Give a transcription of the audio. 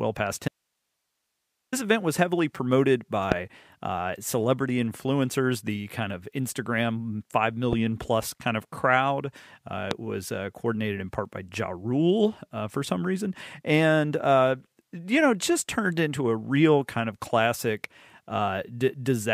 well past ten This event was heavily promoted by uh, celebrity influencers, the kind of Instagram five million plus kind of crowd. Uh, it was uh, coordinated in part by Ja Rule uh, for some reason, and you know, just turned into a real kind of classic uh, d-